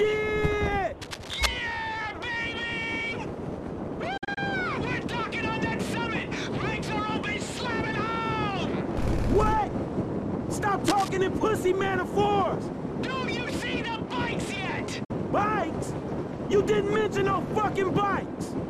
talking in pussy metaphors! Do you see the bikes yet? Bikes? You didn't mention no fucking bikes!